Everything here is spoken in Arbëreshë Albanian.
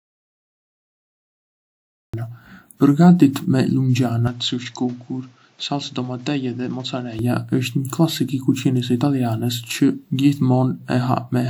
Përgatitet me llunjana të skuqur, salcë domateje dhe mocarela, është një klasik i kuzhinës italiane që gjithmonë e ha me